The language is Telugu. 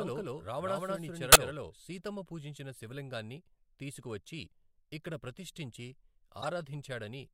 లంకలో రావణాసురుని చెరలో సీతమ్మ పూజించిన శివలింగాన్ని తీసుకువచ్చి ఇక్కడ ప్రతిష్ఠించి ఆరాధించాడని